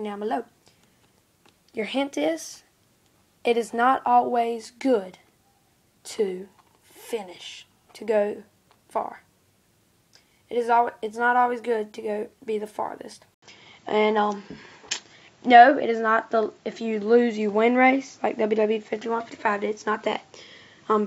down below. Your hint is, it is not always good to finish, to go far. It is al it's not always good to go be the farthest. And um no, it is not the if you lose you win race like WWE 5155 did. It's not that. Um